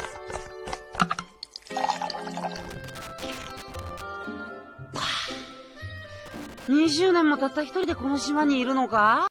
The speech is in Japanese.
20年もたった一人でこの島にいるのか？